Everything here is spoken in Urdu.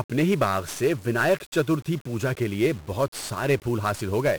اپنے ہی باغ سے ونائیک چترتھی پوجا کے لیے بہت سارے پھول حاصل ہو گئے۔